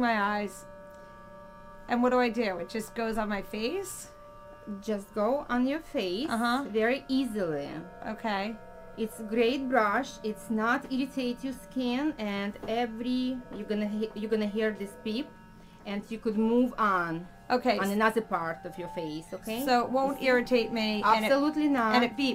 my eyes. And what do I do? It just goes on my face? Just go on your face uh-huh. very easily. Okay. It's great brush. It's not irritate your skin and every you're gonna you're gonna hear this beep and you could move on. Okay. On another part of your face, okay? So it won't irritate me. Absolutely and it, not. And it beeps